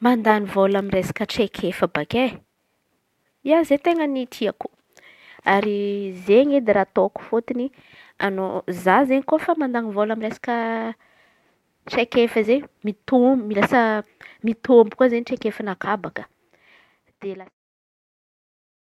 Mandany vola amy resaka traikefa baka e! Ia, zey ten̈a nitiako ary izen̈y edy raha atôko fôtony anô za izen̈y refa mandan̈y vola amy traikefa izen̈y mitombo. Mitombo koa traikefanakà bôaka de lasa maro amy izey raha heko